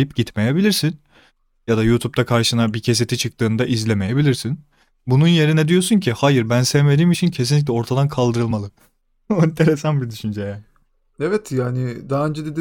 gitmeyebilirsin. Ya da YouTube'da karşına bir keseti çıktığında izlemeyebilirsin. Bunun yerine diyorsun ki hayır ben sevmediğim için kesinlikle ortadan kaldırılmalı. Enteresan bir düşünce yani. Evet yani daha önce de